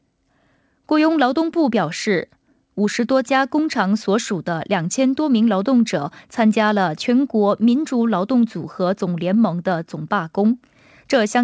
雇佣劳动部表示，五十多家工厂所属的两千多名劳动者参加了全国民主劳动组合总联盟的总罢工，这相